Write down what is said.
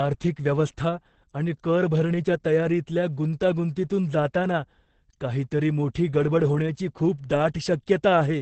आर्थिक व्यवस्था आणि करभरणीच्या तयारीतल्या गुंतागुंतीतून जाताना काहीतरी मोठी गडबड होण्याची खूप दाट शक्यता आहे.